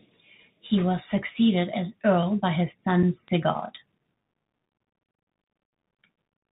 He was succeeded as earl by his son Sigurd.